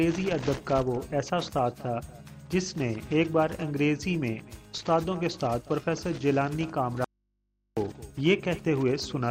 अंग्रेज़ी अदब का वो ऐसा उस्ताद था जिसने एक बार अंग्रेज़ी में उस्तादों के उस्ताद प्रोफेसर जिलानी कामरान को ये कहते हुए सुना